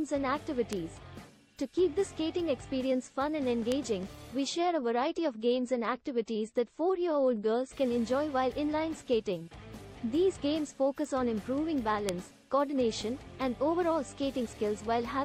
and activities. To keep the skating experience fun and engaging, we share a variety of games and activities that 4-year-old girls can enjoy while inline skating. These games focus on improving balance, coordination, and overall skating skills while having